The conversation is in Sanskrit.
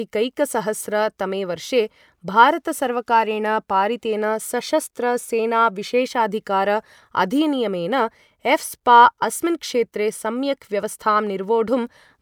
तमे वर्षे भारतसर्वकारेण पारितेन सशस्त्र सेना विशेषाधिकार अधिनियमेन एफ़्स्पा अस्मिन् क्षेत्रे सम्यक् व्यवस्थां निर्वोढुं,